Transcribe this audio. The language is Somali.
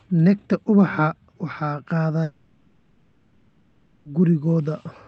Nectar ubaxa waxaa qaada gurigooda.